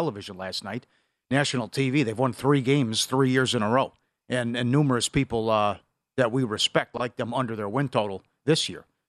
television last night. National TV. They've won three games three years in a row, and and numerous people uh, that we respect like them under their win total this year.